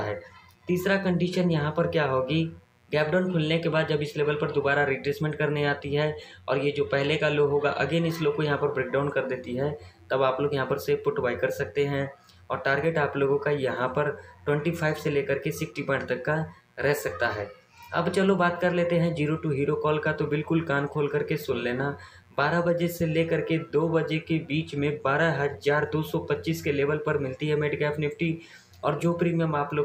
है तीसरा कंडीशन यहाँ पर क्या होगी गैप डाउन खुलने के बाद जब इस लेवल पर दोबारा रिट्रेसमेंट करने आती है और ये जो पहले का लो होगा अगेन इस लो को यहाँ पर ब्रेक डाउन कर देती है तब आप लोग यहाँ पर सेफ पुट बाई कर सकते हैं और टारगेट आप लोगों का यहाँ पर ट्वेंटी फाइव से लेकर के सिक्सटी पॉइंट तक का रह सकता है अब चलो बात कर लेते हैं जीरो टू हीरो कॉल का तो बिल्कुल कान खोल करके सुन लेना बारह बजे से लेकर के दो बजे के बीच में बारह हज़ार दो सौ पच्चीस के लेवल पर मिलती है मेड कैफ निफ्टी और जो प्रीमियम आप लोगों